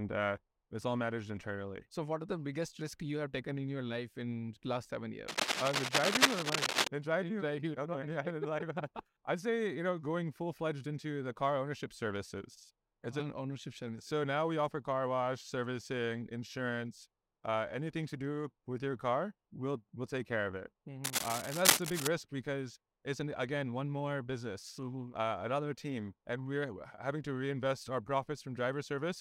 and. it's all managed internally. So, what are the biggest risk you have taken in your life in last seven years? Uh, the driving or like the driving? Driving. Oh, no, yeah, I'd say you know going full fledged into the car ownership services. It's uh-huh. an ownership sharing. So now we offer car wash, servicing, insurance, uh, anything to do with your car, we'll we'll take care of it. Mm-hmm. Uh, and that's a big risk because it's an, again one more business, mm-hmm. uh, another team, and we're having to reinvest our profits from driver services